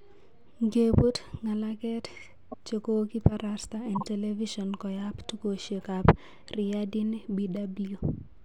Ngepun ngalaket chekokiparasta en telivishon koyap tukoshek ap Riyadn BW